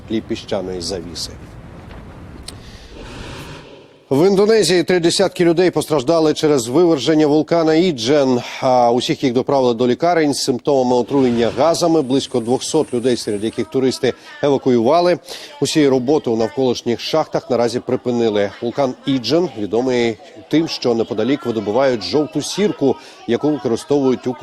тлі піщаної завіси. В Індонезії три десятки людей постраждали через виверження вулкана Іджен. Усіх їх доправили до лікарень з симптомами отруєння газами. Близько 200 людей, серед яких туристи евакуювали. Усі роботи у навколишніх шахтах наразі припинили. Вулкан Іджен відомий тим, що неподалік видобувають жовту сірку, яку використовують у